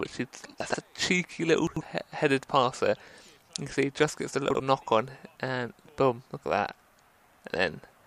which is, that's a cheeky little he headed pass there. You can see he just gets a little knock on, and boom, look at that. And then